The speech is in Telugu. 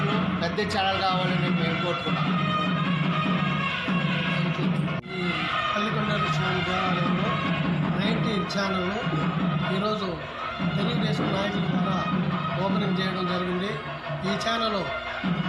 పెద్ద ఛానల్ కావాలని నేను మేము కోరుకున్నాను పల్లికొండల స్వామి దేవాలయంలో నైన్టీన్ ఛానల్ ఈరోజు తెలుగుదేశం నాయకుల ద్వారా ఓపెనింగ్ చేయడం జరిగింది ఈ ఛానల్